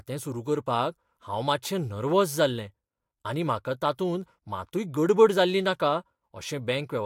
सुरू करपाक हांव मातशें नेर्वोझ जाल्लें आनी म्हाका तातूंत मातूय गडबड जाल्ली नाका अशें बँक